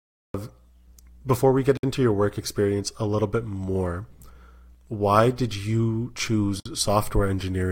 of, before we get into your work experience a little bit more, why did you choose software engineering